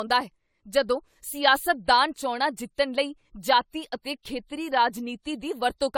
ਆਉਂਦਾ ਹੈ ਜਦੋਂ ਸਿਆਸਤਦਾਨ ਚੋਣਾਂ ਜਿੱਤਣ ਲਈ ਜਾਤੀ ਅਤੇ ਖੇਤਰੀ ਰਾਜਨੀਤੀ ਦੀ ਵਰਤੋਂ